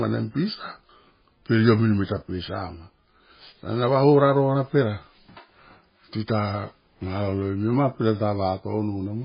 nang pisa pe yo min mita pisa sene vaho raro na per a tita malolo im yo ma pe ta tanga vatono na